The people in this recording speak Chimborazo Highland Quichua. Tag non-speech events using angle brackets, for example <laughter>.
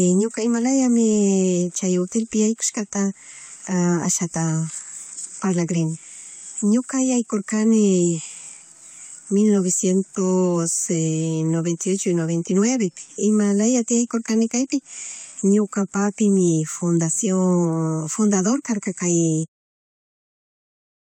ñuka imalayami chay Hotelpi yawkushkata <noise> ashata parlagrini, ñuka yawkurkani mil novecientos <hesitation> noventa y ocho noventa y nueve pi imalayatik yarkurkani kaypi <noise> ñuka papimi fundaciòn <hesitation> fundador karka, kay <noise> proyecto